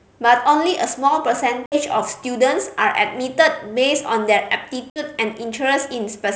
but only a small percentage of students are admitted based on their aptitude and interest in